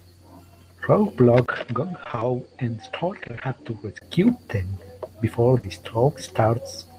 Roadblock, Gung-Ho and Stalker have to rescue them before Destro starts